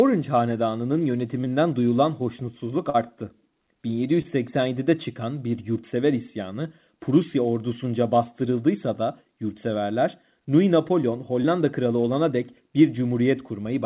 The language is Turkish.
Orange Hanedanı'nın yönetiminden duyulan hoşnutsuzluk arttı. 1787'de çıkan bir yurtsever isyanı Prusya ordusunca bastırıldıysa da yurtseverler Louis Napolyon Hollanda kralı olana dek bir cumhuriyet kurmayı